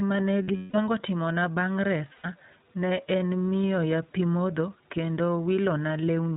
ma ne gikwongo timona bang ' resa ne en miyoya pi modho kendo wilona lewni".